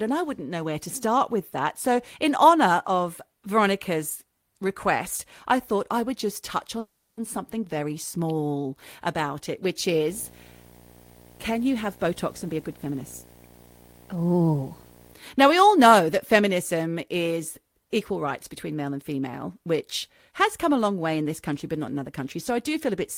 and I wouldn't know where to start with that. So, in honor of Veronica's request, I thought I would just touch on something very small about it, which is can you have Botox and be a good feminist? Oh. Now, we all know that feminism is equal rights between male and female, which has come a long way in this country, but not in other countries. So I do feel a bit